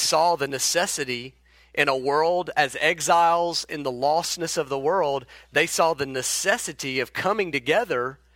saw the necessity in a world as exiles in the lostness of the world, they saw the necessity of coming together